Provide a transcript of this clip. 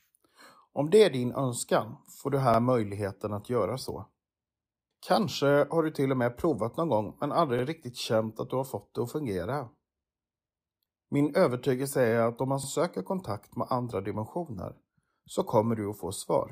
Om det är din önskan får du här möjligheten att göra så. Kanske har du till och med provat någon gång men aldrig riktigt känt att du har fått det att fungera. Min övertygelse är att om man söker kontakt med andra dimensioner så kommer du att få svar.